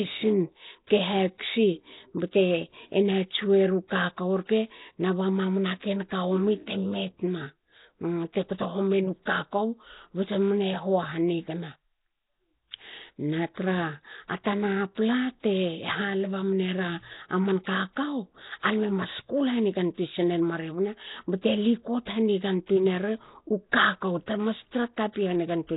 mresin ke haksi btena tsueru kakao rke na ba mamna ken kawani te metna, te koto homi enu kakao. btemne hua hangna. Na tra a tana pla te ha bla mnera man kakao. alme mas skul hanigan tuis nenma rebna bte likot haniganan tui neri u kakou. bte mas tra kapi lani gantui